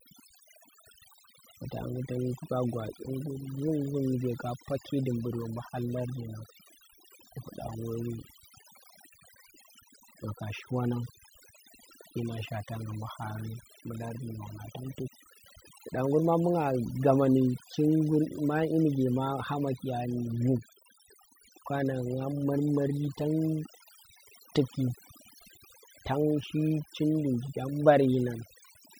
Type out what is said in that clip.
Mbu ta nguttang to kwa gwa ƙyigur zum zum ndike ka paki dumbur yo mbu har larjingang fuɗa nguri nga kashi wannang tuki na shwatan nga mbu har larji banga tan tuk fuɗa ngurma mbu nga gama ndi chin ngur ma chin iyi ndike ma hamakiya mbu zhum to kana nga marmari tan tuki tang shi chin binchikyan mbar yinan